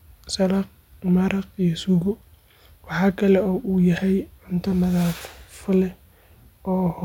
maraq iyo suugo. Waxa kale oo uu yahay cunto nafaqo leh oo